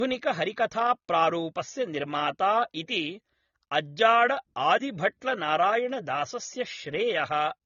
आधुनिकहरिकथाप्रारूपस्य निर्माता इति अज्जाड आदिभट्ल नारायणदासस्य श्रेयः